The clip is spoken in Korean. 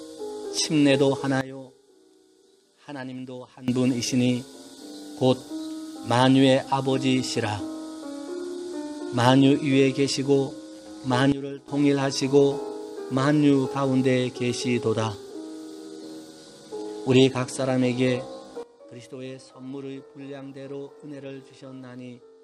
침례도 하나요 하나님도 한 분이시니 곧 만유의 아버지시라 만유 위에 계시고 만유를 통일하시고 만유 가운데 계시도다 우리 각 사람에게 그리스도의 선물의 분량대로 은혜를 주셨나니